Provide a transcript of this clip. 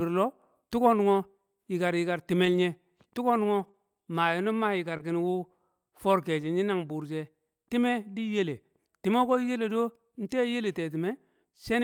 lo tuko nungyo yikar yi̱kar time̱l nye̱, tuko nungyo ma yi̱ nu̱n ma yi̱karkin wu for keshi nyi nang bu̱r she̱. ti̱me̱ di̱n ye̱le̱, ti̱m ko̱ nye̱le̱ do̱, nte̱ ye̱le̱ te̱ti̱me̱, she̱ni̱le̱